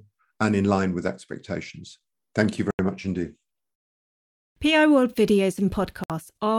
and in line with expectations. Thank you very much indeed. PI World videos and podcasts are